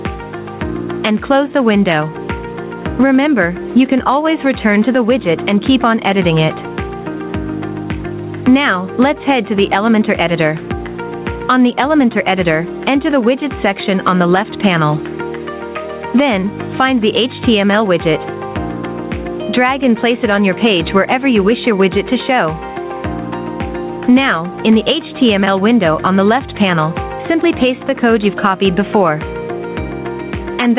and close the window. Remember, you can always return to the widget and keep on editing it. Now, let's head to the Elementor editor. On the Elementor editor, enter the widget section on the left panel. Then, find the HTML widget. Drag and place it on your page wherever you wish your widget to show. Now, in the HTML window on the left panel, simply paste the code you've copied before. And